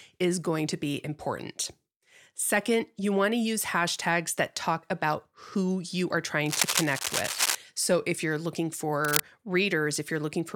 is going to be important. Second, you want to use hashtags that talk about who you are trying to connect with. So, if you're looking for readers, if you're looking for